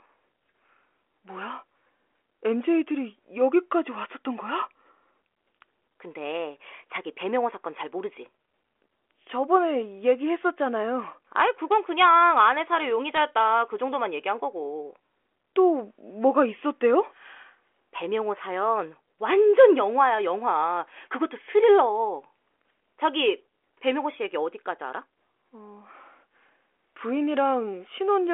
뭐야? MJ들이 여기까지 왔었던 거야? 근데 자기 배명호 사건 잘 모르지? 저번에 얘기했었잖아요. 아이, 그건 그냥 아내 살해 용의자였다. 그 정도만 얘기한 거고. 또 뭐가 있었대요? 배명호 사연 완전 영화야, 영화. 그것도 스릴러. 자기 배명호 씨 얘기 어디까지 알아? 어, 부인이랑 신혼여행